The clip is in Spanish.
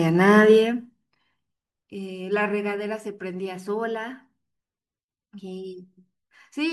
nadie, eh, la regadera se prendía sola y sí,